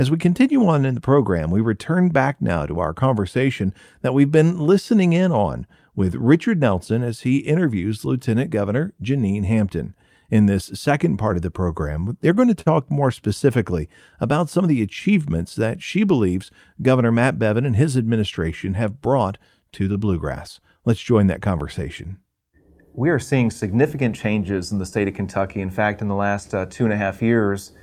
As we continue on in the program, we return back now to our conversation that we've been listening in on with Richard Nelson as he interviews Lieutenant Governor Jenean Hampton. In this second part of the program, they're going to talk more specifically about some of the achievements that she believes Governor Matt Bevin and his administration have brought to the bluegrass. Let's join that conversation we are seeing significant changes in the state of Kentucky. In fact, in the last uh, two and a half years,